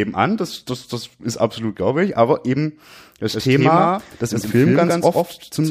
nebenan, das, das, das ist absolut glaube ich, aber eben das Thema, das im Film ganz oft